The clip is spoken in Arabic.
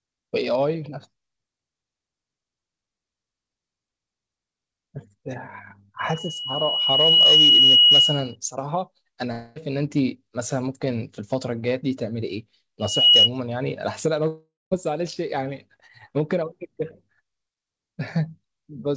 واي اي حاسس حر- حرام قوي انك مثلا صراحه انا شايف ان انت مثلا ممكن في الفتره الجايه دي تعملي ايه نصيحتي عموما يعني انا حاسس إن انا بس معلش يعني ممكن اقول لك